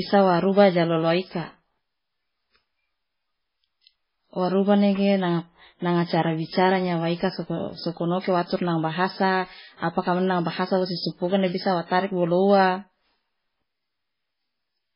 bisa wa ruba ja loloa ika wa ruba nege nanga cara bicara nyawa ika sokonoke wa atur nanga bahasa apaka nanga bahasa wosi supu oka bisa wa tarik bolo uwa.